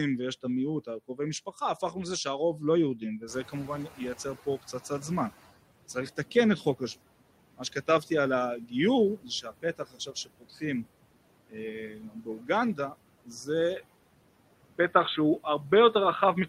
ויש את המיעוט, הקרובי משפחה, הפכנו לזה שהרוב לא יהודים, וזה כמובן ייצר פה פצצת זמן. צריך לתקן את חוק השבות. מה שכתבתי על הגיור, זה שהפתח עכשיו שפותחים אה, באוגנדה, זה פתח שהוא הרבה יותר רחב מכל מה שהיה